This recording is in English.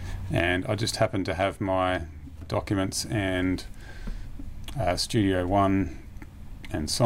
and I just happen to have my documents and uh, Studio One and